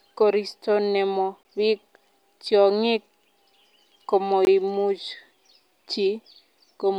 koristo nemo bik, tiongik komoimuchi chi